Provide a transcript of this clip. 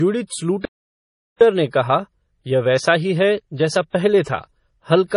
Judith Sluiter ने कहा "यह वैसा ही है जैसा पहले था, हल्का